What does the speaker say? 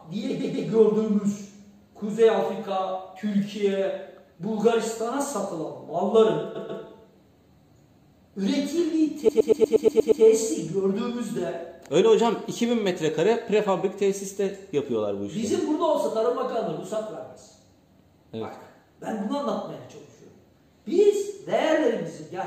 diye gördüğümüz Kuzey Afrika, Türkiye, Bulgaristan'a satılan malların üretildiği tesisi gördüğümüzde Öyle hocam 2000 metrekare prefabrik tesiste yapıyorlar bu işi. Bizim burada olsa Tarım Bakanlığı ruhsat vermez. Evet. Bak ben bunu anlatmaya çalışıyorum. Biz değerlerimizi